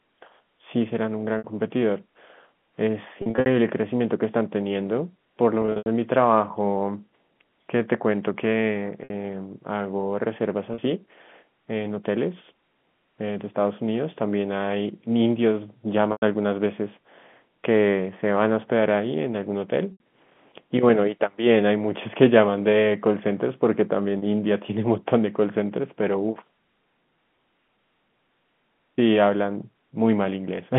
sí serán un gran competidor. Es increíble el crecimiento que están teniendo, por lo menos en mi trabajo, que te cuento que em, hago reservas así en hoteles eh, de Estados Unidos. También hay indios, llaman algunas veces, que se van a hospedar ahí en algún hotel. Y bueno, y también hay muchos que llaman de call centers, porque también India tiene un montón de call centers, pero uff. Sí, hablan muy mal inglés,